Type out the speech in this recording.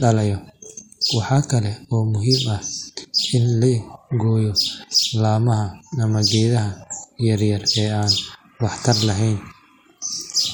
dhalayo. Waxaa kale oo muhiim ah in la gooyo laamaha ama geedaha yaryar ee aan waxtarka lahayn